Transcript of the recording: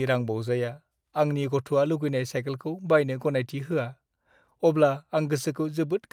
रांबावजाया आंनि गथ'आ लुगैनाय साइकेलखौ बायनो गनायथि होआ, अब्ला आं गोसोखौ जोबोद